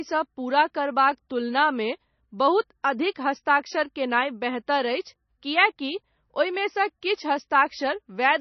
पूरा करबाक तुलनामे बहुत अधिक हस्ताक्षर केनाय बेहतर अछि कियैकि ओहिमे सँ किछु हस्ताक्षर वैध